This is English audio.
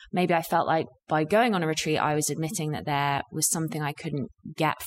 Maybe I felt like by going on a retreat, I was admitting that there was something I couldn't get